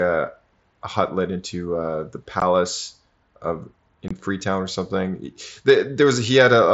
a, hut led into uh, the palace of in Freetown or something. There was he had a,